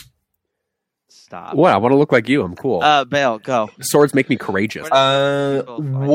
stop. What? I want to look like you. I'm cool. Uh, Bale, go. Swords make me courageous. Uh,